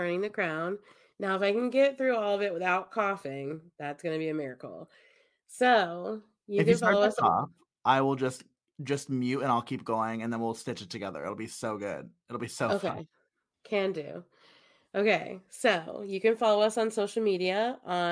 the crown. Now, if I can get through all of it without coughing, that's going to be a miracle. So you if can you follow us. Off, I will just just mute and I'll keep going, and then we'll stitch it together. It'll be so good. It'll be so okay. fun. Can do. Okay, so you can follow us on social media on